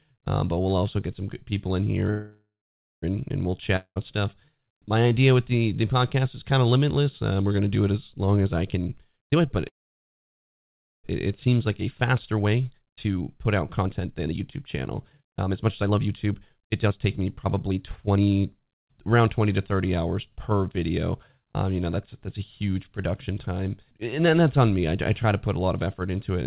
Um, but we'll also get some good people in here and, and we'll chat stuff. My idea with the the podcast is kind of limitless. Um, we're gonna do it as long as I can do it, but it, it seems like a faster way to put out content than the YouTube channel. Um, as much as I love YouTube, it does take me probably 20, around 20 to 30 hours per video. Um, you know, that's that's a huge production time, and then that's on me. I, I try to put a lot of effort into it,